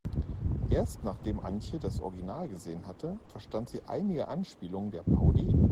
Erst nachdem Antje das Original gesehen hatte, verstand sie einige Anspielungen der Parodie.